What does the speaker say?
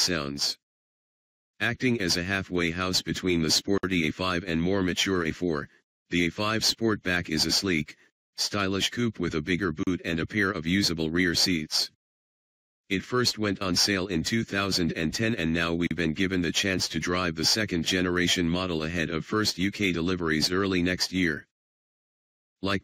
sounds. Acting as a halfway house between the sporty A5 and more mature A4, the A5 Sportback is a sleek, stylish coupe with a bigger boot and a pair of usable rear seats. It first went on sale in 2010 and now we've been given the chance to drive the second generation model ahead of first UK deliveries early next year. Like